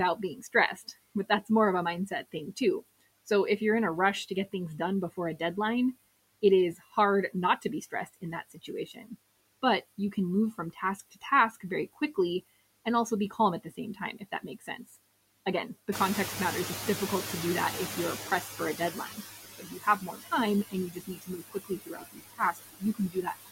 without being stressed, but that's more of a mindset thing too. So if you're in a rush to get things done before a deadline, it is hard not to be stressed in that situation, but you can move from task to task very quickly and also be calm at the same time, if that makes sense. Again, the context matters. It's difficult to do that if you're pressed for a deadline. But if you have more time and you just need to move quickly throughout these tasks, you can do that